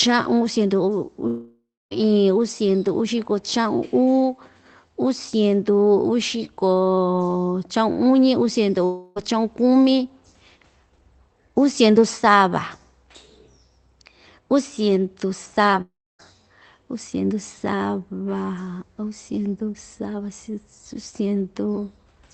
cha'un, uu siendu iin, uu siendu uxiko cha'un uu, uu siendu uxiko cha'un uñi, uu siendu cha'un kumi, uu siendu sava, uu siendu sava uu siendu sava uu siendu sava siendu